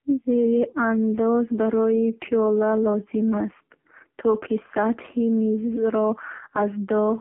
Зериандоз барои пиёла лозим аст, то ки сатҳи мизро аз доғ,